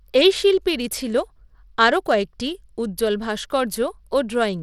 এই শিল্পীরই ছিল, আরও কয়েকটি উজ্জ্বল ভাস্কর্য, ও ড্রয়িং